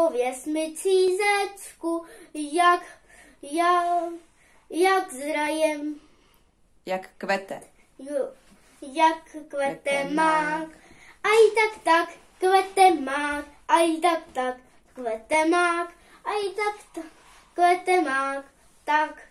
pověz mi cízečku, jak já, jak zrajem. Jak kvete. Jo, jak kvete, kvete mák. A i tak tak kvete mák. A i tak tak kvete mák. A i tak tak kvete mák. Tak